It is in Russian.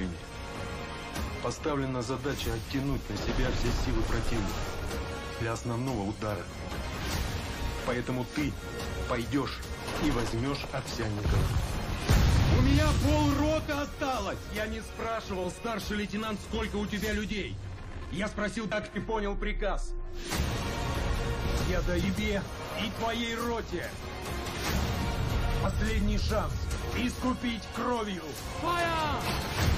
Поставлена задача оттянуть на себя все силы противника для основного удара. Поэтому ты пойдешь и возьмешь Овсянников. У меня пол рота осталось! Я не спрашивал, старший лейтенант, сколько у тебя людей. Я спросил, как ты понял приказ. Я даю тебе и твоей роте Последний шанс искупить кровью. Фая!